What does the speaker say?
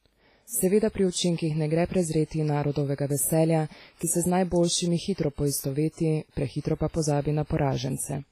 Seveda pri učinkih ne gre prezreti narodovega veselja, ki se z najboljšimi hitro poistoveti, prehitro pa pozabi na poražence.